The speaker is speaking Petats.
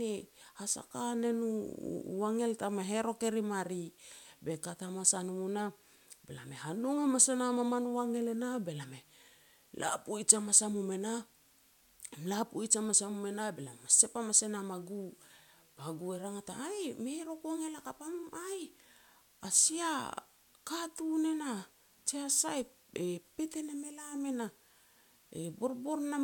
ne hasaka ne no u-u wangel te me herok e rim a ri." Be kat hamas a no nah be lam e hanong hamas e nam a man wangel e nah, be lam e la poij hamas a mum e nah. Lam la poij hamas a mum e nah, be lam me sep hamas e nam a gu. Ba gu rangat a no, "Aih, me herok wangel hakap a mum", "Aih, a sia katun e nah jia sah e-e pet e nam e lam e nah e borbor nam